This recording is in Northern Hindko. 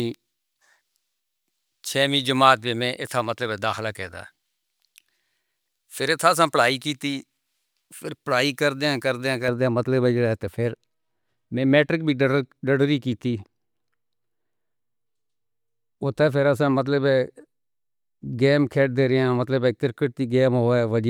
چھیویں جماعت وچ اتنا مطلب داخلہ کیتا سی۔ فیر اتھے پڑھائی کیتی سی۔ فیر پڑھائی کرتے نیں۔ کردے کردے مطلب اے تو فیر میں میٹرک وی ڈڈری کیتی سی۔ اُتھے فیرا توں مطلب کھیلدے رہے نیں۔ مطلب کرکٹ دی کھیل ہوئی اے۔ والی